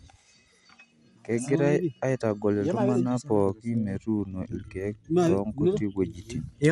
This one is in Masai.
kengirae aitagol iltungnaa pooki metuuno ilkeek tonkuti weujitin.